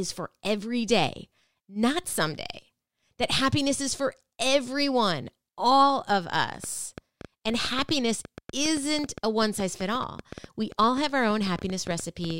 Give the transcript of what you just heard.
is for every day, not someday. That happiness is for everyone, all of us. And happiness isn't a one size fit all. We all have our own happiness recipe,